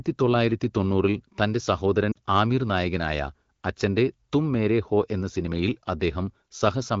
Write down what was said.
തൊള്ളായിരത്തി തൊണ്ണൂറിൽ തൻ്റെ സഹോദരൻ ആമിർ നായകനായ, അച്ഛൻ്റെ 'തും മേരെ ഹോ' എന്ന സിനിമയിൽ അദ്ദേഹം